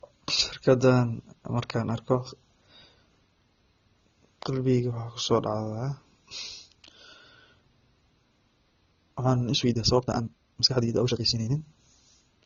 Shirkadaan marka an arko qalbigay waxa kusodacda waxan is waydiya sababta an maskaxdaeyda an ushaqeysinaynin